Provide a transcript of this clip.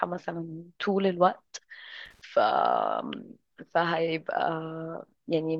مثلا طول الوقت ف فهيبقى يعني